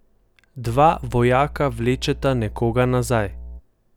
Dva vojaka vlečeta nekoga nazaj.